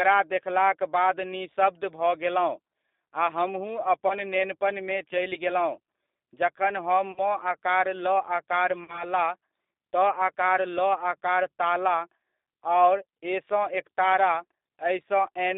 ओकरा देखलाक बाद निशब्द भऽ गेलहुँ आ हमहुँ अपन नेनपनमे चलि गेलहुँ जखन हम म आकार ल आकार माला, त आकार ल आकार ताला आओर ए सँ एकतारा ऐ सँ